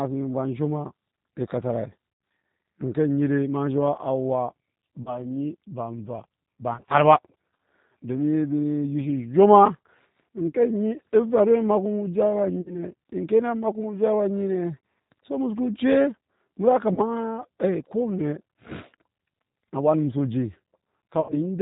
sen gba zhoma ekatarai nke nyi dei ema zhoma awa, ba nyi, ba enva ba entat ba, domin embi disi zhoma, nke nyi evanu we makpu mu je a waa nyi nɛ nke nɛ we makpu mu je a waa nyi nɛ so musu ku jee emu ya kamaa e ko onɛ a waa mu so je ka inda